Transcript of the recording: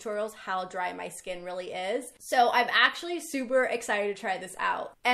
tutorials how dry my skin really is. So I'm actually super excited to try this out. And